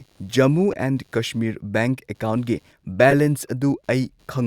Jammu and Kashmir bank ꯑꯦꯀꯥꯎꯟꯒꯤ balance ꯑꯗꯨ ꯑꯩ ꯈꯪꯕ